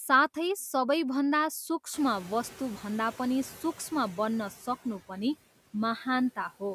साथै सबैभन्दा सूक्ष्म वस्तुभन्दा पनि सूक्ष्म बन्न सक्नु पनि महानता हो।